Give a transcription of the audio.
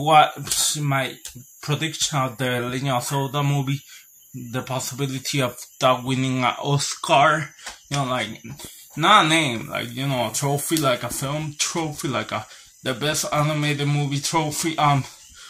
what my prediction of the Legend Zelda movie, the possibility of that winning an Oscar, you know, like not a name, like you know, a trophy, like a film trophy, like a the best animated movie trophy. Um,